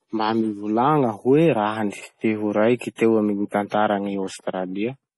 Mba mivolagna hoe raha-niseho raiky teo amy gny tantaran'i Ostralia?